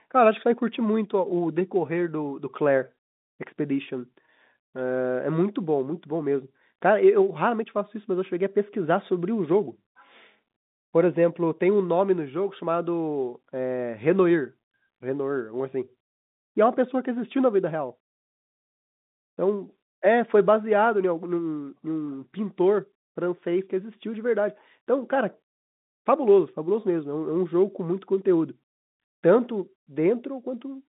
Cara, acho que você vai curtir muito ó, o decorrer do, do Claire Expedition. É, é muito bom, muito bom mesmo. Cara, eu, eu raramente faço isso, mas eu cheguei a pesquisar sobre o jogo. Por exemplo, tem um nome no jogo chamado é, Renoir. Renoir, alguma coisa assim. E é uma pessoa que existiu na vida real. Então, é, foi baseado em algum- num, em um pintor francês que existiu de verdade. Então, cara, fabuloso, fabuloso mesmo. É um, é um jogo com muito conteúdo, tanto dentro quanto